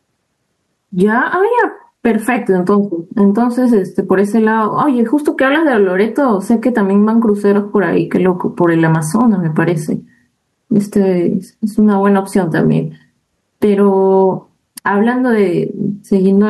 ya, ah, ya, perfecto, entonces. Entonces, este, por ese lado, oye, justo que hablas de Loreto, sé que también van cruceros por ahí, qué loco, por el Amazonas, me parece. Este es es una buena opción también. Pero hablando de, siguiendo